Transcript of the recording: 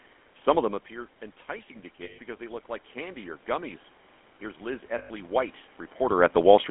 Some of them appear enticing to kids because they look like candy or gummies. Here's Liz Essley Whyte, reporter at the Wall Street